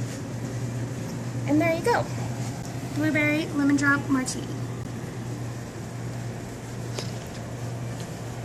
And there you go. Blueberry lemon drop martini.